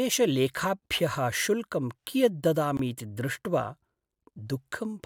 निवेशलेखाभ्यः शुल्कं कियत् ददामि इति दृष्ट्वा दुःखं